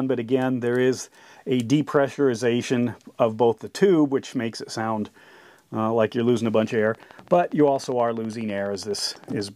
but again, there is a depressurization of both the tube, which makes it sound uh, like you're losing a bunch of air, but you also are losing air as this is